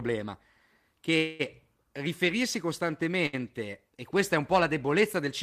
problema? Che riferirsi costantemente, e questa è un po' la debolezza del